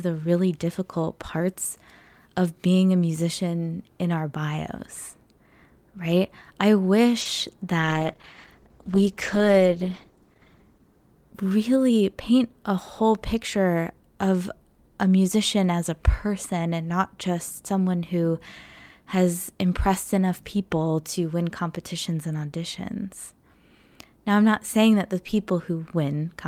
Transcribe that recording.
the really difficult parts of being a musician in our bios, right? I wish that we could really paint a whole picture of a musician as a person and not just someone who has impressed enough people to win competitions and auditions. Now, I'm not saying that the people who win